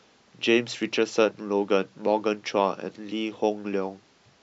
James Richardson Logan Morgan Chua and Lee Hoon Leong